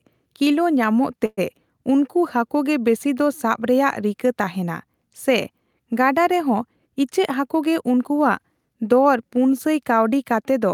ᱠᱤᱞᱚ ᱧᱟᱢᱚᱜ ᱛᱮ ᱩᱱᱠᱩ ᱦᱟᱠᱩᱜᱮ ᱵᱮᱥᱤᱫᱚ ᱥᱟᱵᱨᱮᱭᱟᱜ ᱨᱤᱠᱟᱹ ᱛᱟᱦᱮᱱᱟ ᱥᱮ ᱜᱟᱰᱟ ᱨᱮᱦᱚᱸ ᱴᱪᱟᱹᱜ ᱦᱟᱹᱠᱩ ᱜᱮ ᱩᱱᱠᱩᱣᱟᱜ ᱫᱚᱨ ᱯᱩᱱᱥᱟᱭ ᱠᱟᱣᱰᱤ ᱠᱟᱛᱮᱫ